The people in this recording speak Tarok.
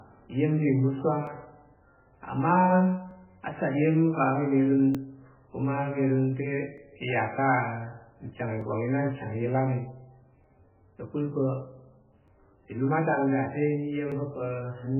iya̱m ga iwusuwa ama a sat iya̱m va̱ a mi mi rəng kuma mi rəng te a va ka̱ chang igwak Înan chang ka̱kul pa̱ ilum a ta ngga te nyi iya̱m re pa̱